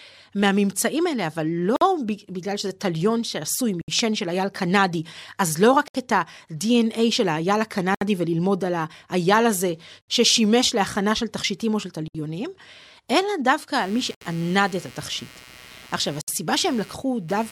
מהממצאים האלה, אבל לא בגלל שזה תליון שעשוי משן של אייל קנדי, אז לא רק את ה-DNA של האייל הקנדי וללמוד על האייל הזה ששימש להכנה של תכשיטים או של תליונים, אלא דווקא על מי שענד את התכשיט. עכשיו, הסיבה שהם לקחו